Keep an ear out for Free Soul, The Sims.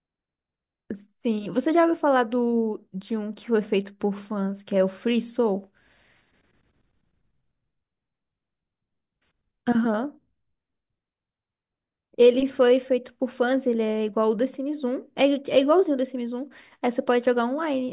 Sim, você já ouviu falar do, de um que foi feito por fãs, que é o Free Soul? Aham. Ele foi feito por fãs, ele é igual o The Sims 1. É, é igualzinho o The Sims 1. Aí você pode jogar online.